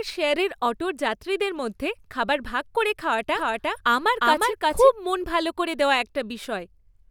শেয়ারের অটোর যাত্রীদের মধ্যে খাবার ভাগ করে খাওয়াটা, আমার কাছে খুব মন ভালো করে দেওয়া একটা বিষয়।